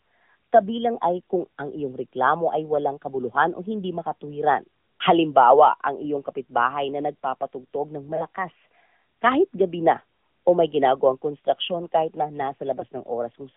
Kabilang ay kung ang iyong reklamo ay walang kabuluhan o hindi makatuwiran. Halimbawa, ang iyong kapitbahay na nagpapatugtog ng malakas kahit gabi na o may ginagawang konstruksyon kahit na nasa labas ng oras kung